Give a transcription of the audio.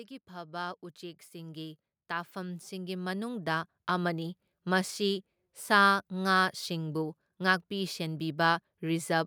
ꯐꯕ ꯎꯆꯦꯛꯁꯤꯡꯒꯤ ꯇꯥꯐꯝꯁꯤꯡꯒꯤ ꯃꯅꯨꯡꯗ ꯑꯃꯅꯤ, ꯃꯁꯤ ꯁꯥ ꯉꯥ ꯁꯤꯡꯕꯨ ꯉꯥꯛꯄꯤ ꯁꯦꯟꯕꯤꯕ ꯔꯤꯖꯥꯔꯚ